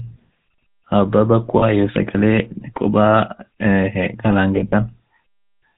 ababakua iyo sagale dhiko baaa khalangen than